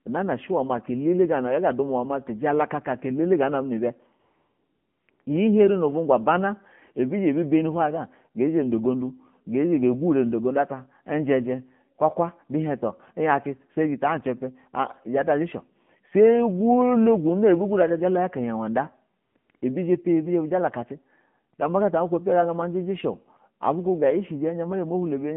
Ihana shɛ ma aka elele nag a ga dumu tajala kaka aka elele ga namd ni ɛba iyi harɛ nu buja ban a iyi hari howe gag a zha nu da ujudu ga zha ga guri nu da go du at ɛji ɛji kaka in hin jita a cipi ɛ jɛti zhɛshi sami golo jala kaka iyi wa da abizha pai bizha bu jala kaci gamba ga abu kubi a pa ujiji she o abu kubi ga jiji ape izha ma hula